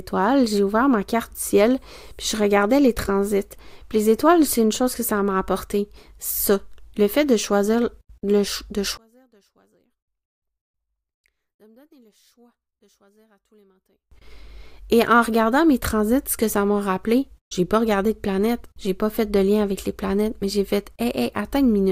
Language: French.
étoiles, j'ai ouvert ma carte ciel, puis je regardais les transits. Puis les étoiles, c'est une chose que ça m'a apporté, ça, le fait de choisir, de choisir de choisir. De me donner le choix de choisir à tous les matins. Et en regardant mes transits, ce que ça m'a rappelé, j'ai pas regardé de planète, j'ai pas fait de lien avec les planètes, mais j'ai fait hé hey, hé, attends une minute.